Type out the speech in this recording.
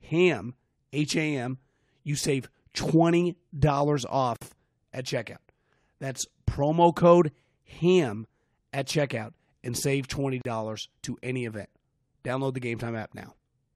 HAM, H A M, you save $20 off at checkout. That's promo code HAM at checkout and save $20 to any event. Download the Gametime app now.